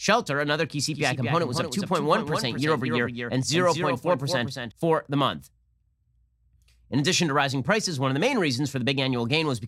Shelter, another key CPI component, was up 2.1% year over year and 0.4% for the month. In addition to rising prices, one of the main reasons for the big annual gain was